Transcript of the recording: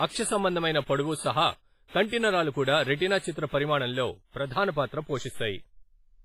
అక్షసంబంధమైన పొడవు సహా కంటి నరాలు కూడా రెటీనా చిత్ర పరిమాణంలో ప్రధాన పాత్ర పోషిస్తాయి.